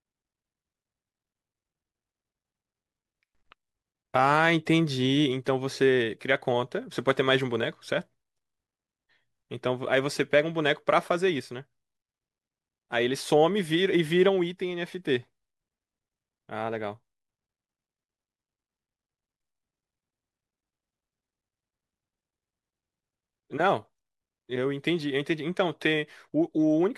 Ah, entendi. Então você cria conta. Você pode ter mais de um boneco, certo? Então aí você pega um boneco pra fazer isso, né? Aí ele some e vira, e vira um item NFT. Ah, legal. Não, eu entendi, eu entendi. Então, tem. O, o único